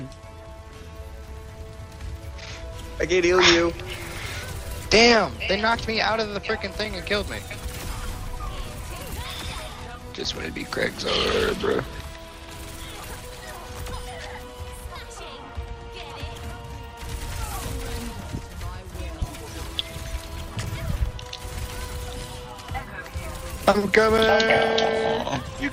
I can heal you. Damn! They knocked me out of the freaking thing and killed me. Just wanted to be Craig's over, bro. I'm coming! You